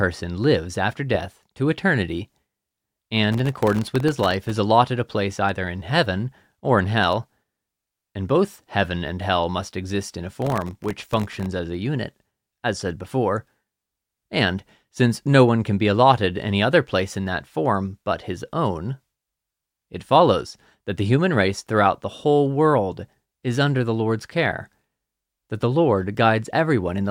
person lives after death to eternity, and in accordance with his life is allotted a place either in heaven or in hell, and both heaven and hell must exist in a form which functions as a unit, as said before, and since no one can be allotted any other place in that form but his own, it follows that the human race throughout the whole world is under the Lord's care that the Lord guides everyone in the